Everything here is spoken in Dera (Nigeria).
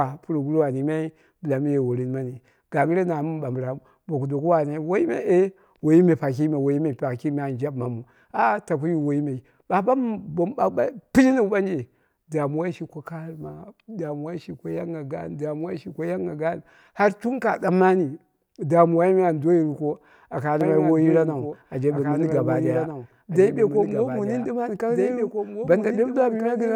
puroguru an yima bɨla mu ye worin mani, gangɨre na mum ɓambɨram boku doku wane waino woiyi me fa woiyi me fa kima an jaɓɨmamu, ah taku yu woiyi, me ba bamu bomu bagh ɓala tinjiking ɓanje shi ko karɨma damuwai shi ko yangngha damuwai shi ko yangngha gaan har tun ka tsamani damuwai me an do yirko aka almai woi yiranau a jaɓe. Mini gaba daya dai ɓiyemu woi mu nini ɗɨm an kang netu banda dum ɗɨm amu yi mai ko